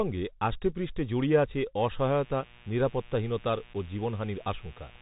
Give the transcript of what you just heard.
সঙ্গে আষ্টেপৃষ্টে জড়িয়ে আছে অসহায়তা, নিরাপত্তাহীনতার ও জীবনহানির আশঙ্কা